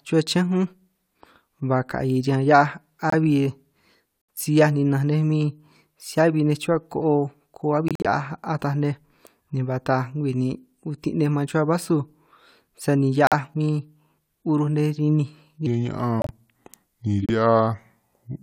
chuhua chiñánj únj, ba ka'i riñan hia'aj abi si 'hiaj ninanj nej min si abi nej chuhua ko'o ko'o a'bi hia'aj ataj nej, ni ba taaj ngwii ni utin' nej mam chuhua basu sani hia'aj min uruj nej rininj nej riñan ñaan, ni ri'hia